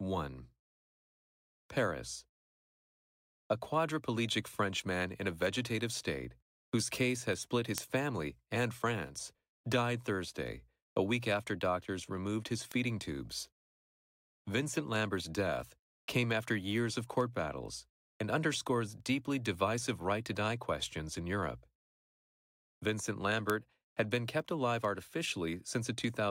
1. Paris. A quadriplegic Frenchman in a vegetative state, whose case has split his family and France, died Thursday, a week after doctors removed his feeding tubes. Vincent Lambert's death came after years of court battles and underscores deeply divisive right to die questions in Europe. Vincent Lambert had been kept alive artificially since a 2008